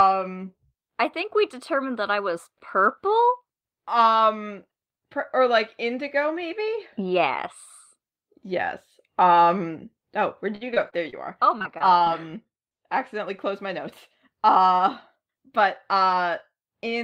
Um I think we determined that I was purple. Um, or like indigo, maybe. Yes. Yes. Um. Oh, where'd you go? There you are. Oh my god. Um, accidentally closed my notes. Uh, but uh,